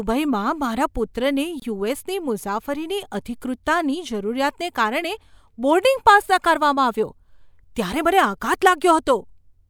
દુબઈમાં મારા પુત્રને યુ.એસ.ની મુસાફરીની અધિકૃતતાની જરૂરિયાતને કારણે બોર્ડિંગ પાસ નકારવામાં આવ્યો ત્યારે મને આઘાત લાગ્યો હતો.